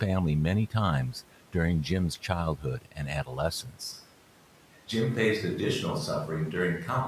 family many times during Jim's childhood and adolescence. Jim faced additional suffering during countless